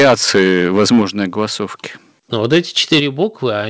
вариации возможной голосовки. Но ну, вот эти четыре буквы,